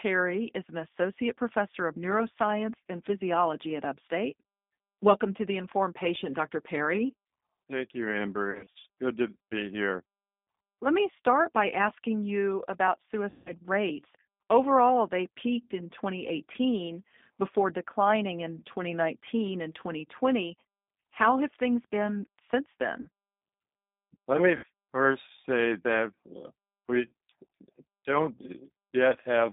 Perry is an associate professor of neuroscience and physiology at Upstate. Welcome to the Informed Patient, Dr. Perry. Thank you, Amber. It's good to be here. Let me start by asking you about suicide rates. Overall, they peaked in 2018 before declining in 2019 and 2020. How have things been since then? Let me first say that uh, we don't yet have